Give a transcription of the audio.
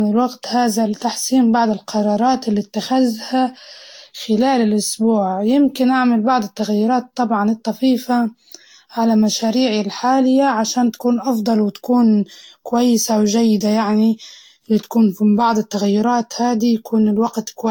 الوقت هزا لتحسين بعض القرارات اللي اتخذتها خلال الأسبوع، يمكن أعمل بعض التغييرات طبعاً الطفيفة على مشاريعي الحالية علشان تكون أفضل وتكون كويسة وجيدة يعني، بتكون في بعض التغيرات هادي يكون الوقت